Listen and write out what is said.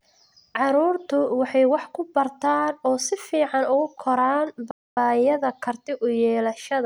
Carruurtu waxay wax ku bartaan oo si fiican ugu koraan bay'ada karti u yeelashada.